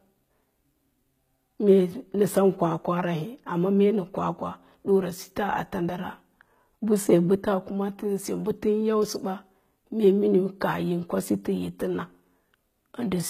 mee nə sem kwakwara né, amma mee nə kwakwa ɗoora sita a tandara, mbəse ɓata kuma tən se bə tən yansəɓa me iniu kaah yin kwasitə yi tən neu ə nɗə